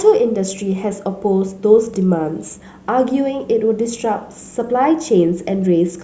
industry has opposed those demands arguing it would disrupt supply chains and raise